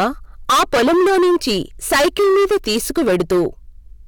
ఆ పొలం లోనించి సైకిల్మీద తీసుకు వెడుతూ.